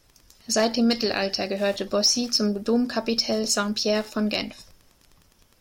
Seit dem Mittelalter gehörte Bossey zum Domkapitel Saint-Pierre von Genf.